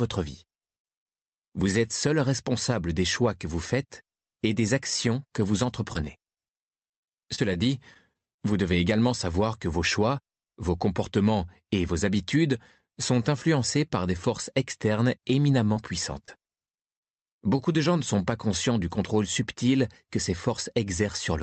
votre vie. Vous êtes seul responsable des choix que vous faites et des actions que vous entreprenez. Cela dit, vous devez également savoir que vos choix, vos comportements et vos habitudes sont influencés par des forces externes éminemment puissantes. Beaucoup de gens ne sont pas conscients du contrôle subtil que ces forces exercent sur